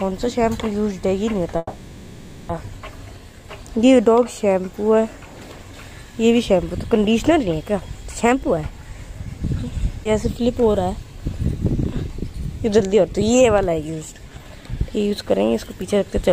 कौन सा shampoo use है ही नहीं होता ये डॉग शैम्पू है ये भी शैम्पू तो कंडीशनर नहीं है क्या शैम्पू है ये ऐसे फ्लिप हो रहा है ये जल्दी और तो ये वाला है यूज ये यूज़ करेंगे इसको पीछे रखते